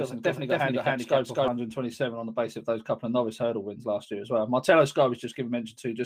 because it definitely got handicap scope of 127 on the base of those couple of novice hurdle wins last year as well. Martello Sky was just given mention to just